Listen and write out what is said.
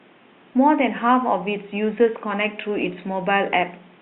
more than half of its users connect through its mobile app